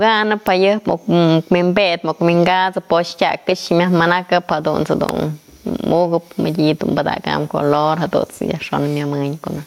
mukanëp jayëp muk wi'inpedë muk wi'ikasëp po'ox tyak këxë myaj manakap jadunt's jedun mukëp mëdyë dun badakam color jadunt's bi'i yajxon myëmënyë ne ko'o najk